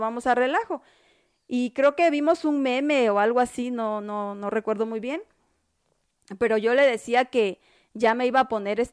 tomamos a relajo. Y creo que vimos un meme o algo así, no, no, no recuerdo muy bien. Pero yo le decía que, ya me iba a poner